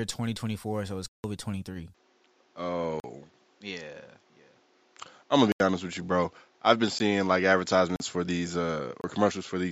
2024, so it's COVID 23. Oh, yeah, yeah. I'm gonna be honest with you, bro. I've been seeing like advertisements for these uh or commercials for